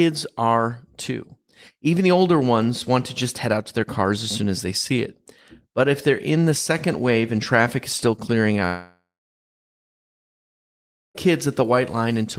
kids are too. Even the older ones want to just head out to their cars as soon as they see it. But if they're in the second wave and traffic is still clearing out kids at the white line until